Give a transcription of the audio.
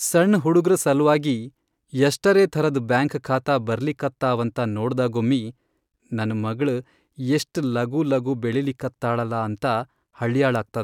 ಸಣ್ ಹುಡುಗ್ರ ಸಲ್ವಾಗಿ ಯಷ್ಟರೇ ಥರದ್ ಬ್ಯಾಂಕ್ ಖಾತಾ ಬರ್ಲಿಕತ್ತಾವಂತ ನೋಡ್ದಾಗೊಮ್ಮಿ ನನ್ ಮಗ್ಳ್ ಯಷ್ಟ್ ಲಗೂಲಗೂ ಬೆಳಿಲಿಕತ್ತಾಳಲಾ ಅಂತ ಹಳ್ಯಾಳಾಗ್ತದ.